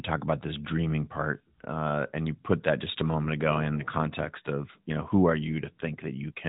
talk about this dreaming part, uh, and you put that just a moment ago in the context of, you know, who are you to think that you